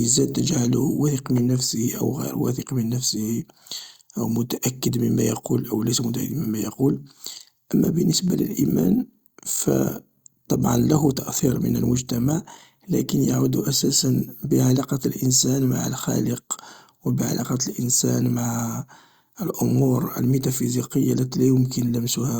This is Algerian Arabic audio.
تجعله واثق من نفسه أو غير واثق من نفسه أو متأكد مما يقول أو ليس متأكد مما يقول, أما بالنسبة للايمان فطبعا له تأثير من المجتمع لكن يعود أساسا بعلاقة الانسان مع الخالق و بعلاقة الانسان مع الأمور الميتافيزيقية التي لا يمكن لمسها